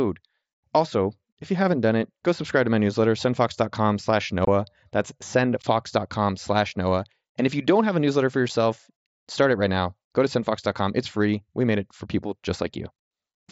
Also, if you haven't done it, go subscribe to my newsletter, sendfox.com slash Noah. That's sendfox.com slash Noah. And if you don't have a newsletter for yourself, start it right now. Go to sendfox.com. It's free. We made it for people just like you.